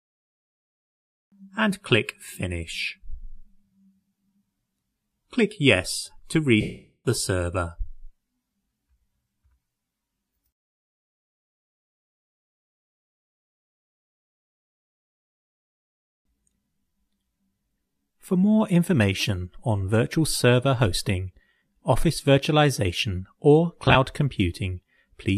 and click Finish. Click Yes to restart the server. For more information on virtual server hosting, office virtualization, or cloud computing, please